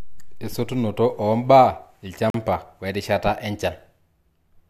Esotunoto oo mbaa ilchamba we rishata enchan.